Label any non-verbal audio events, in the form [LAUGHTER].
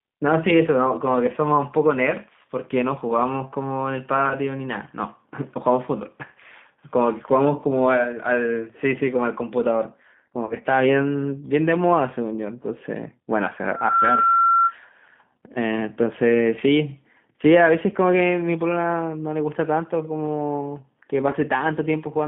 No, sí, eso, no, como que somos un poco nerds porque no jugamos como en el patio ni nada, no, [LAUGHS] no jugamos fútbol, como que jugamos como al, al- sí, sí, como al computador, como que está bien, bien de moda según yo, entonces, bueno, hace, hace harto, Eh, entonces, sí, sí, a veces como que mi polola no le gusta tanto como que pase tanto tiempo jugando